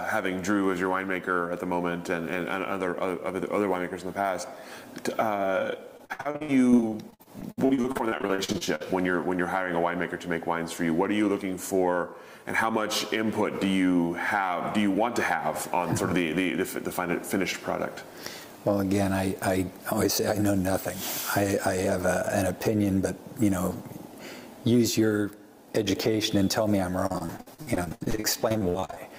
having Drew as your winemaker at the moment, and, and, and other, other, other winemakers in the past. Uh, how do you what do you look for in that relationship when you're when you're hiring a winemaker to make wines for you? What are you looking for, and how much input do you have? Do you want to have on sort of the the, the, the finished product? Well, again, I, I always say I know nothing. I, I have a, an opinion, but you know, use your education and tell me I'm wrong you know, explain why,